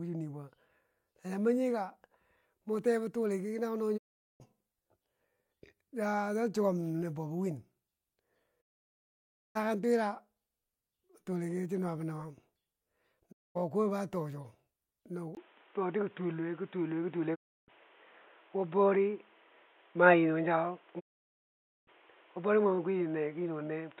chon nii bwaa, ki manyi ka, mo tee bituli ki na ki no ta chan chokum nob bwaab bo win, daken twirab bituli ki cho nuwabo luma, bwaabbo kowanne nii bo a cho, bouti ki tuwe luwe ki tuwe luweti wo bori ma nyinong chako, ki wo bouri ki mwembo kwii, ki nyinong chako nee bituli